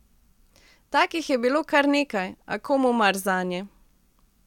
Takih je bilo kar nekaj, a komu mar zanje?